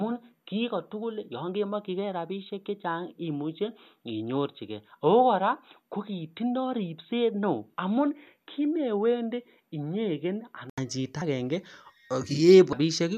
kikotugul yon kemokyi gei rapisiek chechang imuchel inyorjigei ako kora kokitindoi ripset neo amun kimewendi inyekoe anan chito agenge ak ibu rapisiek